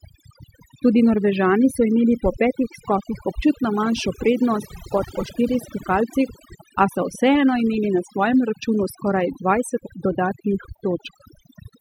Tudi Norvežani so imeli po petih skokih občutno manjšo prednost kot po štirih skakalcih, a so vseeno imeli na svojem računu skoraj dvajset dodatnih točk.